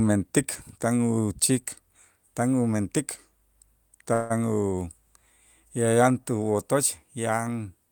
umentik tan uchik, tan umentik tan u yan tuwotoch yan